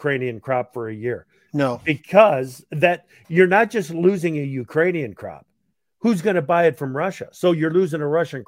Ukrainian crop for a year. No. Because that you're not just losing a Ukrainian crop. Who's going to buy it from Russia? So you're losing a Russian